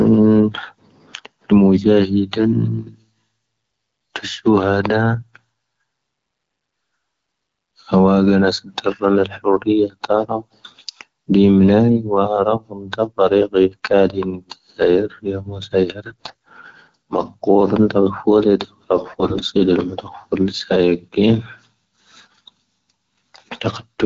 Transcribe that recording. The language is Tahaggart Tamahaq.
ⴷⴰ ⵙⵀⵓⵀⴰⴷⴰ ⵀⵓⵔⵔⴻⵢⴰⵜⴰⵏ ⵎⴰⴽⴽⵓⵔⴰⵏ